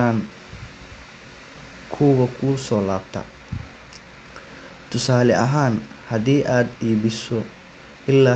kuwo ku soo laabta. Tusaale ahaan, haddii aad iibiso ilaa